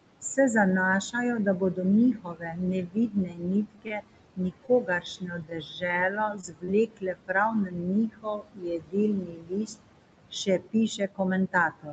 Se zanašajo, da bodo njihove nevidne nitke nikogaršnjo deželo zvlekle prav na njihov jedilni list, še piše komentator.